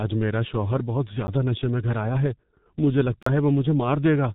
میرا شوہر بہت زیادہ نشے میں گھر آیا ہے۔ مجھے لگتا ہے وہ مجھے مار دے گا۔